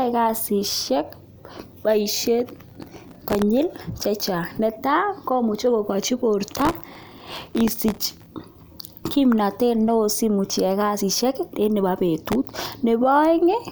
kasisiek, boisiet konyil chechang, ne tai, komuchei kokochi borto isiich kimnatet neo simuch isich iyae kasisiek any chebo betut ak nebo aeng,